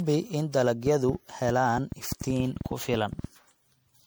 Hubi in dalagyadu helaan iftiin ku filan.